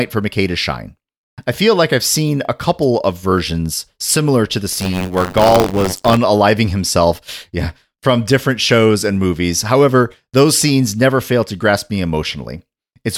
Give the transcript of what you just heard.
for McKay to shine. I feel like I've seen a couple of versions similar to the scene where Gall was unaliving himself, yeah, from different shows and movies. However, those scenes never fail to grasp me emotionally. It's